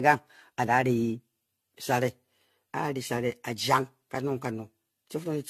ra hesahe ojanipka le te lawuute ogupe odem pka